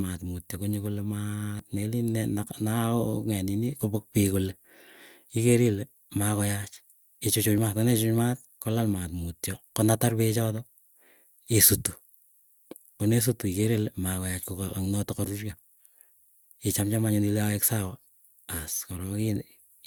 maat mutyo. Konyo kole maat melen ne na naong'etnini kopok peek kole iker ile, makoyach ichuchuch maat. Konechuchuch maat kolal maat mutyo, konatar peechoto isutu konesutu ikere ile makoyach koka angnoto karuryo. Ichamcham ile kaek sawa aas korok ile